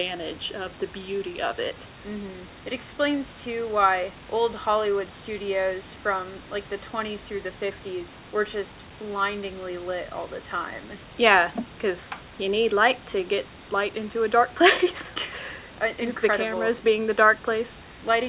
advantage of the beauty of it. Mm-hmm. It explains too why old Hollywood studios from like the 20s through the 50s were just blindingly lit all the time. Yeah, because you need light to get light into a dark place. Uh, incredible. The cameras being the dark place. Lighting